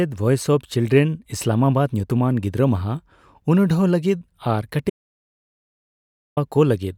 voice of children Islamabad ᱧᱩᱛᱩᱢᱟᱱ ᱜᱤᱫᱨᱟᱹᱢᱟᱦᱟ ᱩᱱᱩᱰᱷᱟᱹᱣ ᱞᱟᱹᱜᱤᱫ ᱟᱨ ᱠᱟᱹᱴᱤᱡ ᱠᱚ ᱞᱟᱹᱜᱤᱫ